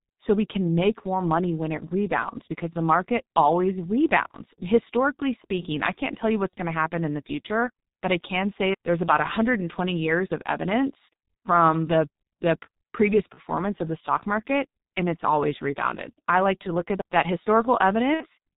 so we can make more money when it rebounds because the market always rebounds. Historically speaking, I can't tell you what's going to happen in the future, but I can say there's about 120 years of evidence from the the previous performance of the stock market and it's always rebounded. I like to look at that historical evidence